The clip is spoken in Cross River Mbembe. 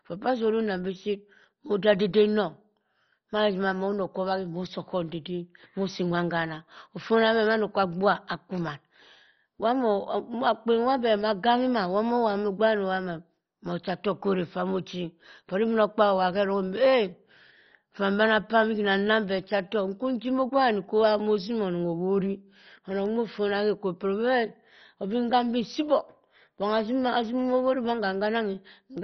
vaa pa atorim nnam biship ode adide nnong ma si si ma mono okwo bhahi mosi oghom kwiden. Mosii mgwan hanaah. offonah meh mando kwa agbuha akwu ma. wa mo, akpen wah beh maa ganghi mann wah mo wobha meh ogbe wan moh wobha nwchatok khore ffa moh ochi. but ibinokpabi owobha herong obi eh, vaa mbana pam ih ihima nnang beh ochatok. Nkwu njima ogbe wani kwu iwa moh tima onong owori. anong nwoh ofona khe okwo pini ohi e, nham bii nsii bong. Bongha zimim owori bong ham hananghi. Daa